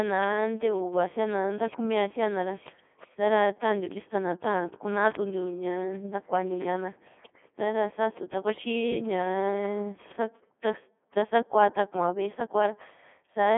sia´na a nte u´va sia´na a ntakumia sia´na ra sa´ra tantiu lista na taa kuna tuuntiu ña ntakuantiu ña´na sa´ra asu takuatyi ña sak ta sakua ta kuaa ve´e sakua ra sa´ña